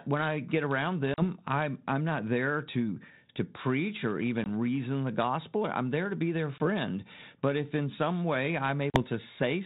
when I get around them, I'm I'm not there to to preach or even reason the gospel. I'm there to be their friend. But if in some way I'm able to say